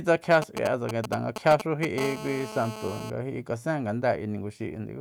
mitsa kjia s'ui'e tsakaen tanga kjia xu ji'i kui santo nga ji'i kasengande k'ui niguxi